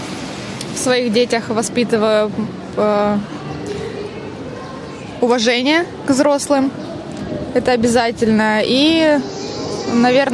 В своих детях воспитываю э, уважение к взрослым. Это обязательно. И, наверное,